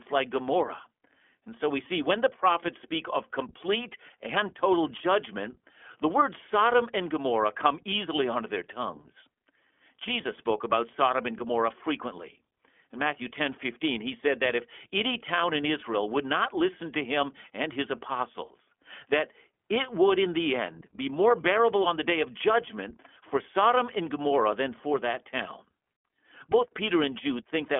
like Gomorrah. And so we see when the prophets speak of complete and total judgment, the words Sodom and Gomorrah come easily onto their tongues. Jesus spoke about Sodom and Gomorrah frequently. In Matthew 10 15, he said that if any town in Israel would not listen to him and his apostles, that it would in the end be more bearable on the day of judgment for Sodom and Gomorrah than for that town. Both Peter and Jude think that